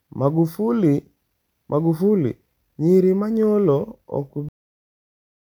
Magufuli: Nyiri ma nyolo ok